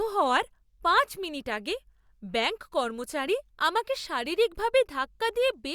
হওয়ার পাঁচ মিনিট আগে ব্যাঙ্ক কর্মচারী আমাকে শারীরিকভাবে ধাক্কা দিয়ে বের